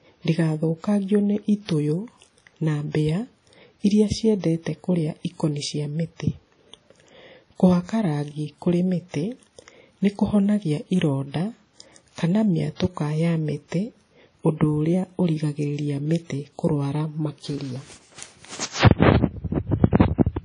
ndĩgathukangio nĩ itũyũ na mbĩa, iria ciendete kũrĩa ikoni cia mĩtĩ. Kũhaka rangi kũrĩ mĩtĩ, nĩkũhonagia ironda kana mĩatũka ya mĩtĩ, ũndũ ũrĩa ũrigagĩrĩria mĩtĩ kũrwara makĩria.